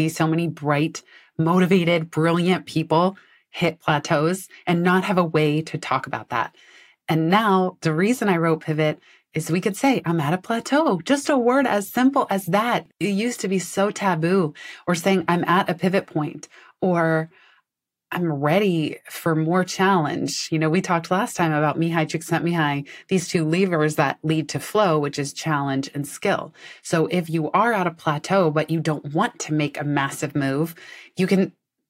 so many bright motivated, brilliant people hit plateaus and not have a way to talk about that. And now the reason I wrote Pivot is we could say, I'm at a plateau. Just a word as simple as that. It used to be so taboo, or saying, I'm at a pivot point, or I'm ready for more challenge. You know, we talked last time about Mihaly Csikszentmihalyi, these two levers that lead to flow, which is challenge and skill. So if you are at a plateau, but you don't want to make a massive move, you can